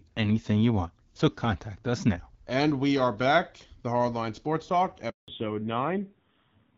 anything you want. So contact us now. And we are back, the Hardline Sports Talk, episode 9.